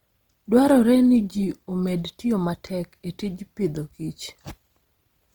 Dwarore ni ji omed tiyo matek e tij Agriculture and Food